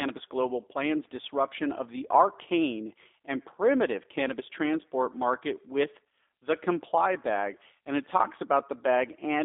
Cannabis Global plans disruption of the arcane and primitive cannabis transport market with the comply bag. And it talks about the bag and